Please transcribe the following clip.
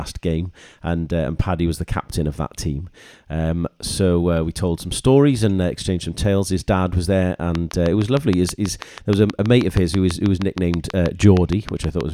last game, and uh, and Paddy was the captain of that team. Um, so uh, we told some stories and uh, exchanged some tales. His dad was there, and uh, it was lovely. His, his there was a, a, mate of his who was who was nicknamed uh, Geordie, which I thought was